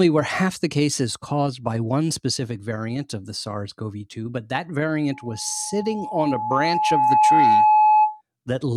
were half the cases caused by one specific variant of the SARS CoV 2, but that variant was sitting on a branch of the tree that